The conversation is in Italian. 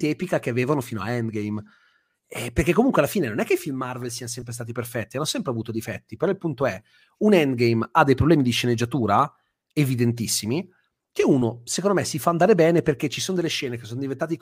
epica che avevano fino a Endgame. Eh, perché comunque alla fine non è che i film Marvel siano sempre stati perfetti, hanno sempre avuto difetti, però il punto è, un Endgame ha dei problemi di sceneggiatura evidentissimi, che uno, secondo me, si fa andare bene perché ci sono delle scene che sono diventate